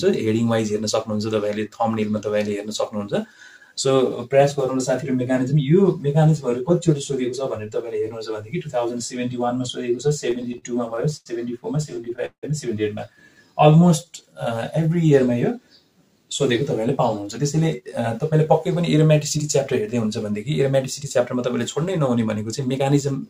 heading wise हेर्न सक्नुहुन्छ तपाईँले थम्नेलमा तपाईँले हेर्न सक्नुहुन्छ सो प्रयास गर्नु साथीहरू मेकानिजम यो मेकानिजमहरू कतिचोटि सोधेको छ भनेर तपाईँले हेर्नुहुन्छ भनेदेखि टु थाउजन्ड सेभेन्टी वानमा सोधेको छ सेभेन्टी टूमा भयो सेभेन्टी फोरमा सेभेन्टी फाइभमा सेभेन्टी एटमा अलमोस्ट एभ्री इयरमा यो सोधेको तपाईँहरूले पाउनुहुन्छ त्यसैले uh, तपाईँले पक्कै पनि एरोमेटिसिटी च्याप्टर हेर्दै हुन्छ भनेदेखि एरोमेटिसिटी च्याप्टरमा तपाईँले छोड्नै नहुने भनेको चाहिँ मेकानिजम